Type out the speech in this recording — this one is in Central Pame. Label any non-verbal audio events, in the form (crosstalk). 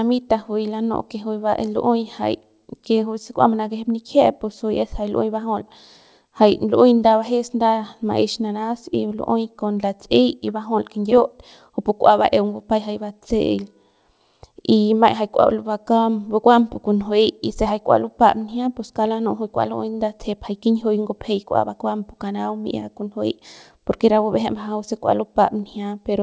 mamita juy lanu'u que juy va lu'uey jay que juy se kua manakejep nikjie pus juy es jay lu'uey bajul jay lu'uey nda bajes nda maex nanas y lu'uey con lats'i y bajul kinyie liyiut kujupu kua baeung bupay jay batse'eil (noise) y maiñ jay kua bakam bukuam pu kunjuey y se jay kua lupap njia pus kauk lanu'u juy kua lu'uey nda tsejep jay kinjiuy ngupjey kua bakuam pu kanaung mia kunjuey porque rapu ba'jey majau se kua lupap njia pero